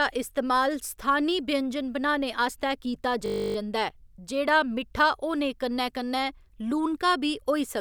दा इस्तेमाल स्थानी व्यंजन बनाने आस्तै कीता जंदा ऐ जेह्‌‌ड़ा मिट्ठा होने कन्नै कन्नै लूनका बी होई